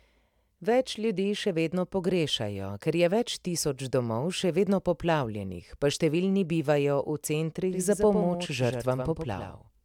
Več ljudi še vedno pogrešajo, ker je več tisoč domov še vedno poplavljenih, pa številni bivajo v centrih za pomoč žrtvam poplav.